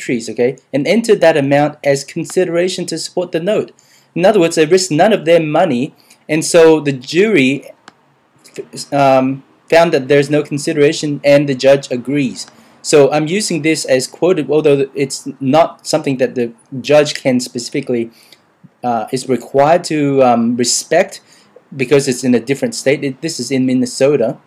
entries, okay? And enter that amount as consideration to support the note. In other words, they risked none of their money, and so the jury um, found that there's no consideration, and the judge agrees. So I'm using this as quoted, although it's not something that the judge can specifically uh, is required to um, respect because it's in a different state. It, this is in Minnesota,